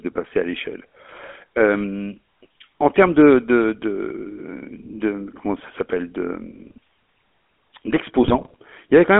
à l'échelle. en termes de, comment ça s'appelle d'exposants, il y avait quand même